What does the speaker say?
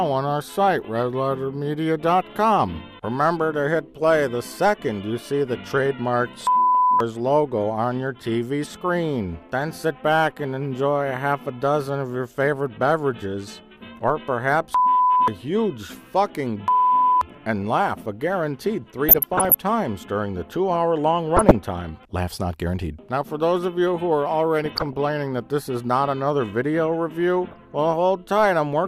on our site, redlettermedia.com. Remember to hit play the second you see the trademarked logo on your TV screen. Then sit back and enjoy a half a dozen of your favorite beverages, or perhaps a huge fucking and laugh a guaranteed three to five times during the two hour long running time. Laughs not guaranteed. Now, for those of you who are already complaining that this is not another video review, well, hold tight, I'm